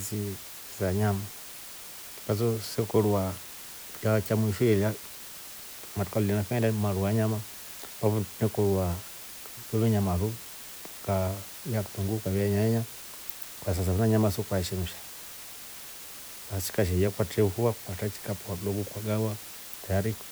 disi sa nyama, naso se korwa chao cha mwiisho yela na tuka. nafe ila ni maru anyama kwahiyo twe korwa we venya maru. ukavyiaa kitunguu. ukavyaa nyanyaa, ukasanda fo na nyama so kwaeshemsha basi sikasheiya ukatehuwa kwata chikapoa ndo ukagawa